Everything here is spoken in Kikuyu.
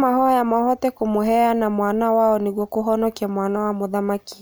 akĩmahoya mahote kũmũheana mwana wao nĩguo kũhonokia mwana wa mũthamaki.